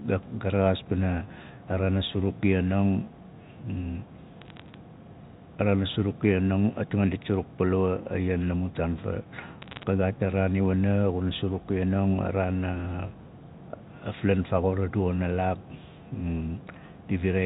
gak- aa rexaas pana a raan a suruk lan ang a raan a suruk lan ang a itnanga dit suruk lan ang palau. A lan la mu taan faa ka gaat a raan iwana xuno suruk lan ang a raan a pi flan faaxur a du xana laak di viraai